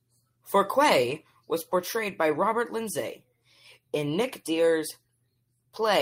Fouquet was portrayed by Robert Lindsay in Nick Dear's play